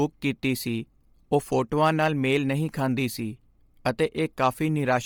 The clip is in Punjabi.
ਬੁੱਕ ਕੀਤੀ ਸੀ ਉਹ ਫੋਟੋਆਂ ਨਾਲ ਮੇਲ ਨਹੀਂ ਖਾਂਦੀ ਸੀ, ਅਤੇ ਇਹ ਕਾਫ਼ੀ